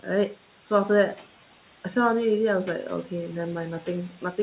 right so after that I fell on it already I was like okay nevermind like nothing